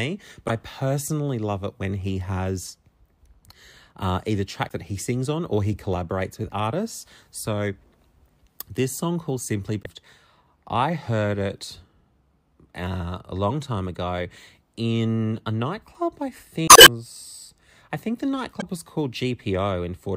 me, but I personally love it when he has. Uh, either tracks that he sings on or he collaborates with artists. So, this song called Simply Loved, I heard it uh, a long time ago in a nightclub, I think was. I think the nightclub was called GPO in